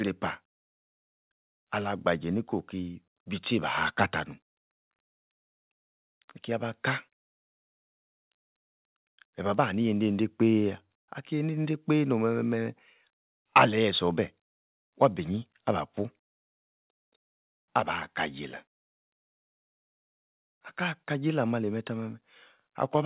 yegrepa alagbaje niko kiii bi-yitcheiyi baha-kata no'm kia-bah-kah, aba-ba ha-ni-ni nei ndei-dei kpeiii yah, akie endei-dei kpei nohm meh-meh meeeh aleyeor beh? wabi-nyi abeh-pu abah-kajeila, akah kajeila ameh ali-meh tah meh-meh akuan-bah